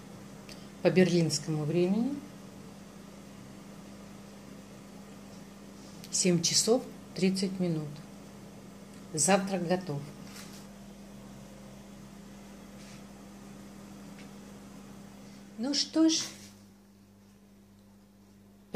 По берлинскому времени 7 часов 30 минут. Завтрак готов. Ну что ж,